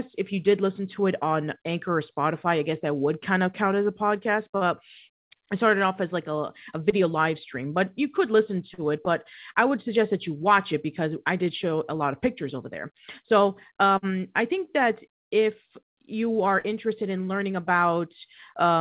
if you did listen to it on Anchor or Spotify, I guess guess that would kind of count as a podcast, but I started off as like a, a video live stream, but you could listen to it. But I would suggest that you watch it because I did show a lot of pictures over there. So um, I think that if you are interested in learning about um,